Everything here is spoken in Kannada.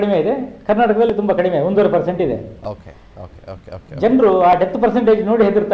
ಕಡಿಮೆ ಇದೆ ಕರ್ನಾಟಕದಲ್ಲಿ ತುಂಬಾ ಕಡಿಮೆ ಒಂದೂವರೆ ಪರ್ಸೆಂಟ್ ಇದೆ ಜನರು ಆ ಡೆತ್ ಪರ್ಸೆಂಟೇಜ್ ನೋಡಿ ಹೆದರ್ತಾ